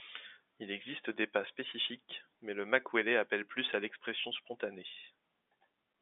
Il existe des pas spécifiques, mais le Maculelê appelle plus à l'expression spontanée.